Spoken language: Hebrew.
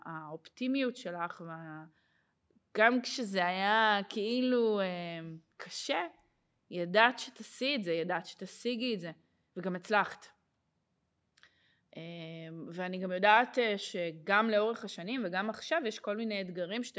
האופטימיות שלך וה... גם כשזה היה כאילו אה, קשה ידעת שתעשי את זה ידעת שתשיגי את זה וגם הצלחת. אמ, ואני גם יודעת אה, שגם לאורך השנים וגם עכשיו יש כל מיני אתגרים שאתם